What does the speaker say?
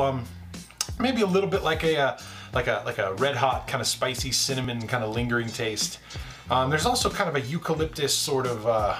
plum, maybe a little bit like a uh, like a like a red hot kind of spicy cinnamon kind of lingering taste. Um, there's also kind of a eucalyptus sort of uh,